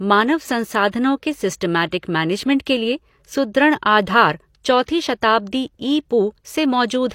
मानव संसाधनों के systematic management के लिए सुदृण आधार चौथी शताब्दी ई पू से मौजूद